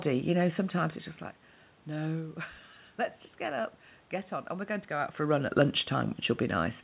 You know, sometimes it's just like, no, let's just get up, get on. And we're going to go out for a run at lunchtime, which will be nice.